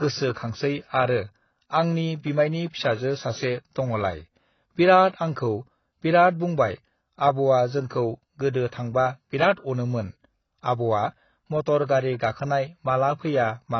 गोसो खांसै आरो आंनि बिमायनि फिसाजो सासे दङ'लाय बिराद आंखौ बिराद बुंबाय आब'आ जोंखौ गोदो थांबा बिराद अनोमोन आब'आ मटर गारि गाखोनाय माला फैया